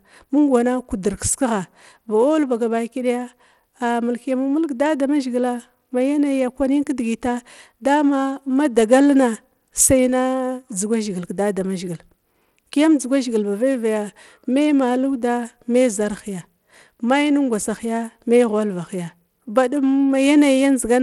Mung wana kudur kiskigha, tou ba all ba gabadaya a mulkuru mulg dadamzhigil ba duma ma yanayi kwanin kidigita. dama ma kidagalna sai na dzuga zhigil na dzuga zhigil ba veve, me maludiya, me zarhiya me ghwalvahya. kuma ma yanayi ndzigan